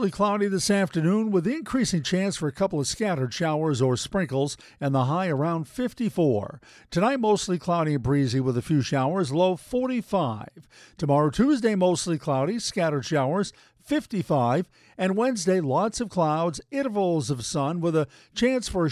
cloudy this afternoon with increasing chance for a couple of scattered showers or sprinkles and the high around 54. Tonight mostly cloudy and breezy with a few showers, low 45. Tomorrow Tuesday mostly cloudy, scattered showers, 55. And Wednesday lots of clouds, intervals of sun with a chance for a